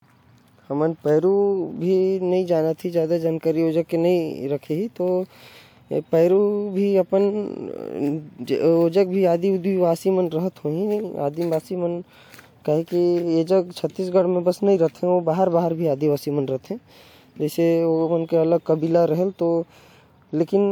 पेरू के भी बारे म मोके जानकारी नही हवे। लेकिन ओ हर भी सही देश हवे। वहा आदिवासी मन भी रहथे। जेमन के काबिल जंगल म